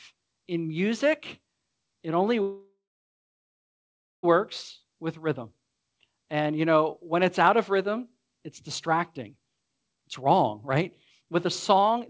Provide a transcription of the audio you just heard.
In music, it only works with rhythm. And, you know, when it's out of rhythm, it's distracting. It's wrong, right? With a song,